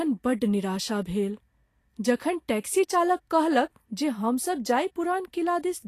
बड़ निराशा भेल जखन टैक्सी चालक कहलक जे हमसभ जाहि पुरान किला दिस